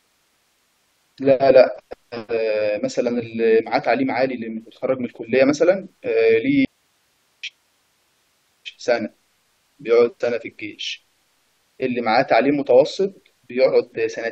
لا لا آه، مثلا اللي معاه تعليم عالي اللي متخرج من الكليه مثلا آه، ليه جيش سنه بيقعد سنه في الجيش اللي معاه تعليم متوسط بيقعد سنتين